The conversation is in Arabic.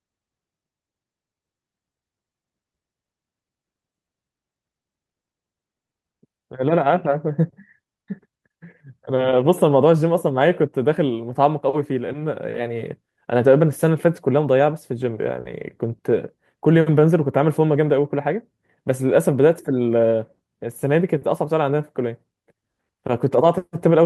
لا لا عارف عارف انا بص الموضوع الجيم اصلا معايا كنت داخل متعمق قوي فيه لان يعني انا تقريبا السنه اللي فاتت كلها مضيعه بس في الجيم يعني كنت كل يوم بنزل وكنت عامل فورمه جامده قوي كل حاجه بس للاسف بدات في ال- السنه دي كانت اصعب سنه عندنا في الكليه فكنت قطعت الترم الاول